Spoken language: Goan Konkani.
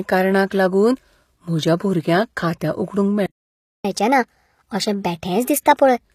कारणांक लागून म्हज्या भुरग्याक खातें उगडूंक मेळचें ना अशें बेठेंच दिसता पळय,